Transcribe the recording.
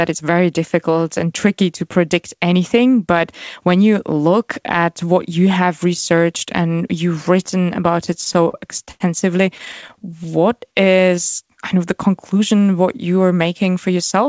that it's very difficult and tricky to predict anything, but when you look at what you have researched and you've written about it so extensively, what is kind of the conclusion what you are making for yourself